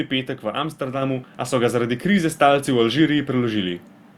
petek v Amsterdamu, a so ga zaradi krize s talci v Alžiriji preložili.